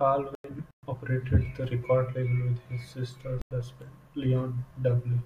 Carl Wayne operated the record label with his sister's husband, Leon Dudley.